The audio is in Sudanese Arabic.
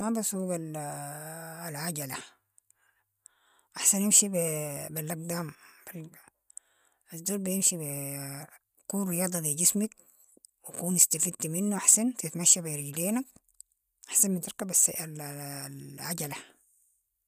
ما بسوق العجلة، احسن امشي بالاقدام الزول بيمشي- بكون رياضة لي جسمك و بكون استفدتي منو احسن تتمشى بي رجلينك، احسن من تركب- العجلة.